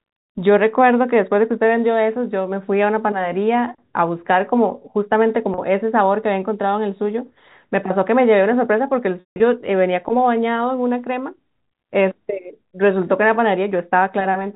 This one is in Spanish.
Yo recuerdo que después de que usted vendió esos, yo me fui a una panadería a buscar como justamente como ese sabor que había encontrado en el suyo. Me pasó que me llevé una sorpresa porque el suyo eh, venía como bañado en una crema. Este, resultó que en la panadería yo estaba claramente